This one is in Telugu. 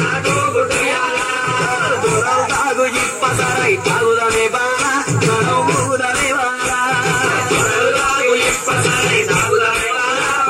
తూగుటుయారా దూరం తాగు ఇప్పసరై తాగుదమే